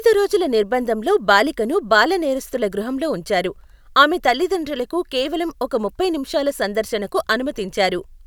ఐదు రోజుల నిర్బంధంలో బాలికను బాల నేరస్తుల గృహంలో ఉంచారు, ఆమె తల్లిదండ్రులకు కేవలం ఒక ముప్పై నిమిషాల సందర్శనకు అనుమతించారు.